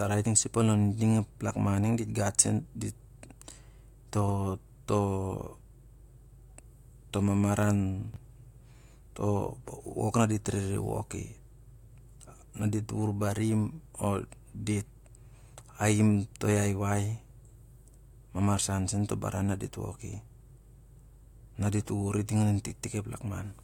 tarai na i kes tinga sup lon itik ep lakman, ning dit gat sen to, to, to mamaran dit rere woki. Dit wuwur barim, dit aim to yai wai, mamarsan sen to baran na dit wur i ting on i tik tik ep lakman.